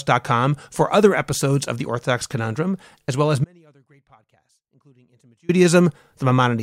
for other episodes of The Orthodox Conundrum, as well as Judaism, The Maimonides